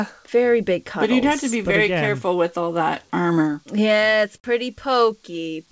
Very big cuddles. But he'd have to be very again. careful with all that armor. Yeah, it's pretty pokey.